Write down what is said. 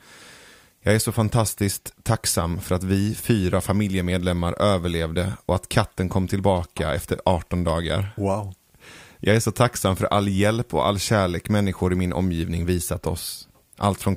Jag är så fantastiskt tacksam för att vi fyra familjemedlemmar överlevde och att katten kom tillbaka efter 18 dagar. Wow. Jag är så tacksam för all hjälp och all kärlek människor i min omgivning visat oss. Allt från